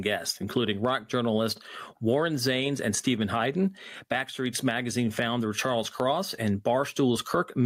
guests, including rock journalist Warren Zanes and Steven Hyden, Backstreets Magazine founder Charles Cross, and Barstool's Kirk